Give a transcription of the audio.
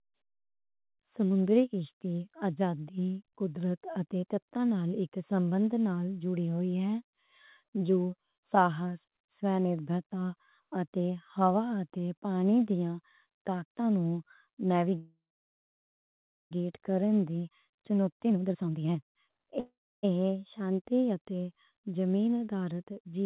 سمندری کشتی، آزادی، قدرت اتے تتّاں نال اک سمبندھ نال جڑی ہوئی ہن، جو ساہس، سوئم نربھرتا اتے ہوا اتے پانی دیاں طاقتّاں نوں نیویگیٹ کرن دی چنوتی نوں وکھاؤندی ہن۔ ایہ شانتی اتے زمینی زندگی